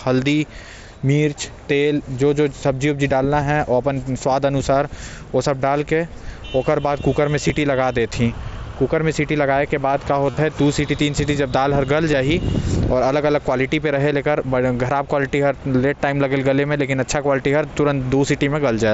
हल्दी ए सब डालना चाही।